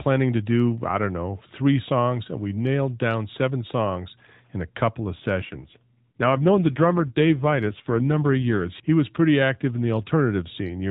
planning to do, I don't know, three songs, and we nailed down seven songs in a couple of sessions. Now, I've known the drummer Dave Vitus for a number of years. He was pretty active in the alternative scene